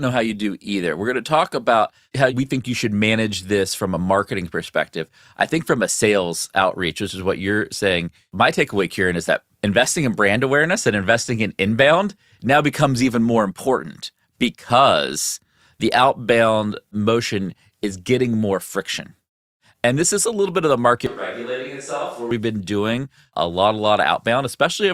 know how you do either. We're going to talk about how we think you should manage this from a marketing perspective. I think from a sales outreach, which is what you're saying, my takeaway, Kieran, is that investing in brand awareness and investing in inbound now becomes even more important because the outbound motion is getting more friction. And this is a little bit of the market regulating itself where we've been doing a lot, a lot of outbound, especially